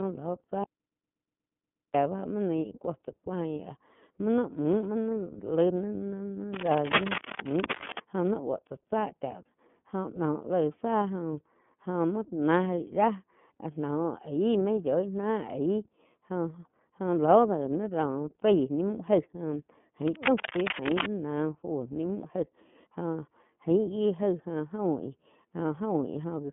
joh ló tzáh shia bá ni cúo tsá cuáin muo ni mún muo ni laig ni-ni raig mun jó ni búo tsáh záh chía jóh noh laig záh joh muo náh jaih yía áh noh aig main yoi máh aig jo-jo lóh do gi naí ró úh chai ni mu aíg. Ain taum shíu ni náh úh fu ni muó aig joh ain gi jaig óh oin, óh oin óh gá